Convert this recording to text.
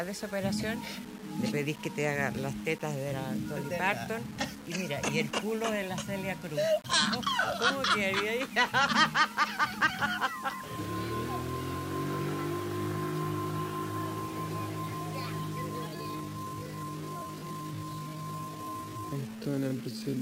de esa operación, le pedís que te haga las tetas de la Dolly Parton. Y mira, y el culo de la Celia Cruz. ¿Cómo, quería Esto es una